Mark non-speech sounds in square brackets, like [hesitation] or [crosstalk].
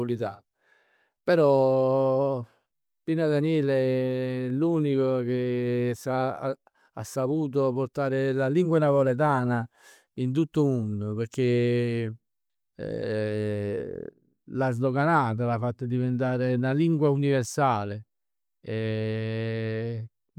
napulitan. Però [hesitation] Pino Daniele [hesitation] è l'unico che [hesitation] sa, ha saputo portare la lingua napoletana in tutto 'o munn, pecchè [hesitation] l'ha sdoganata, l'ha fatta diventare una lingua universale [hesitation]